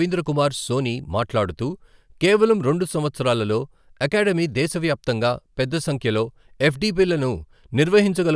రవీంద్ర కుమార్ సోని మాట్లాడుతూ, కేవలం రెండు సంవత్సరాలలో అకాడమీ దేశవ్యాప్తంగా పెద్ద సంఖ్యలో ఎప్డిపిలను